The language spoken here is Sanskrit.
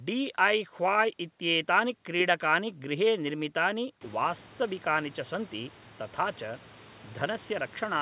डी.ऐ.व्हाय्. इत्येतानि क्रीडकानि गृहे निर्मितानि वास्तविकानि च सन्ति तथा च धनस्य रक्षणाय